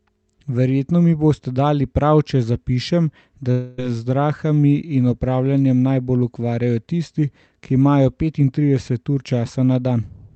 Verjetno mi boste dali prav, če zapišem, da z zdrahami in opravljanjem najbolj ukvarjajo tisti, ki imajo petintrideset ur časa na dan!